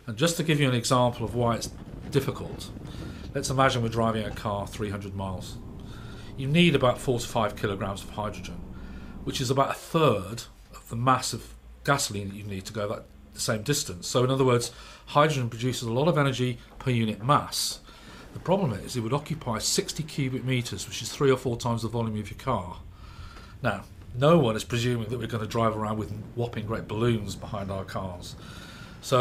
And just to give you an example of why it's difficult, let's imagine we're driving a car 300 miles. You need about four to five kilograms of hydrogen, which is about a third of the mass of gasoline that you need to go that same distance. So, in other words, hydrogen produces a lot of energy per unit mass the problem is it would occupy 60 cubic metres, which is three or four times the volume of your car. Now, no one is presuming that we're going to drive around with whopping great balloons behind our cars. So